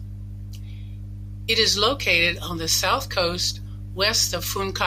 It is located on the south coast, west of Funchal.